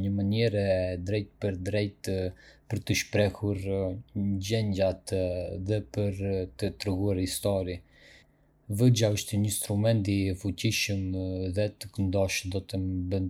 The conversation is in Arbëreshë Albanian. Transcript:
një mënyrë e drejtpërdrejtë për të shprehur ndjenjat dhe për të treguar histori. Vuxhia është një instrument i fuqishëm, dhe të këndosh do të më